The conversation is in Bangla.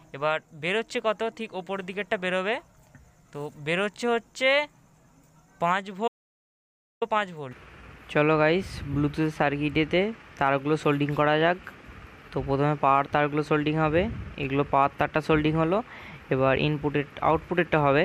এবার বেরোচ্ছে কত ঠিক ওপর দিকেরটা বেরোবে তো বেরোচ্ছে হচ্ছে পাঁচ ভোল্ট পাঁচ ভোল্ট চলো গাইস ব্লুটুথ সার্কিটেতে তারগুলো সোল্ডিং করা যাক তো প্রথমে পাওয়ার তারগুলো সোল্ডিং হবে এগুলো পাওয়ার তারটা সোল্ডিং হলো এবার ইনপুটের আউটপুটেরটা হবে